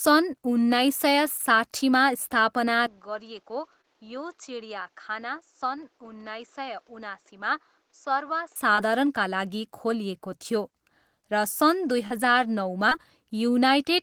सन् उन्नाइस सय साठ्ठीमा स्थापना गरिएको यो चिडियाखाना सन् उन्नाइस सय उनासीमा सर्वसाधारणका लागि खोलिएको थियो र सन् दुई हजार नौमा युनाइटेड